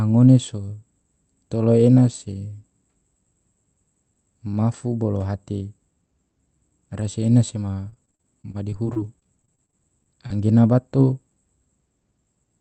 ngone so tolo ena sema mafu bolo hate rasi ena sema madihuru, anggena bato